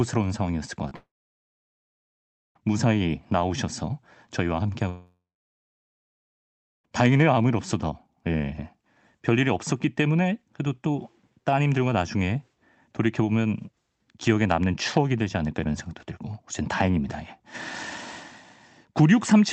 상황이었을 것 무사히 나오셔서 저희와 함께하고 다행히네 아무 일 없어도. 예. 별일이 없었기 때문에 그래도 또 따님들과 나중에 돌이켜보면 기억에 남는 추억이 되지 않을까 이런 생각도 들고 우선 다행입니다. 예.